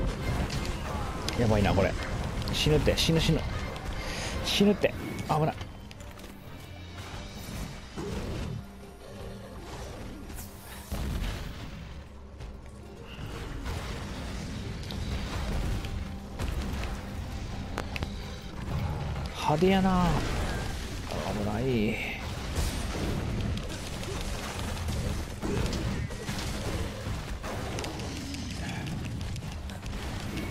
やばいなこれ死ぬって死ぬ死ぬ死ぬって危ない派手やな危ない